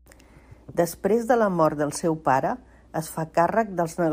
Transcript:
Després de la mort del seu pare, es fa càrrec dels